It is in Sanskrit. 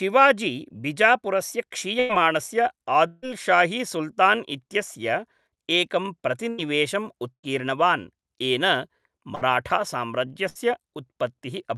शिवाजी बिजापुरस्य क्षीयमाणस्य आदिल्शाहीसुल्तान् इत्यस्य एकं प्रतिनिवेशम् उत्कीर्णवान्, येन मराठासाम्राज्यस्य उत्पत्तिः